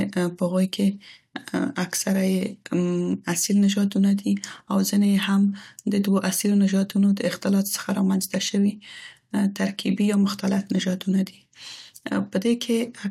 په هغوی کې اکثره یې او ځينې د هم دوو اصیلو نژادونو د اختلاط څخه رامنځته شوي ترکیبي یا مختلط نژادونه دي. په دې کې